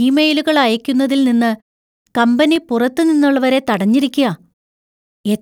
ഇമെയിലുകൾ അയയ്ക്കുന്നതിൽ നിന്ന് കമ്പനി പുറത്തു നിന്നുള്ളവരെ തടഞ്ഞിരിക്കാ.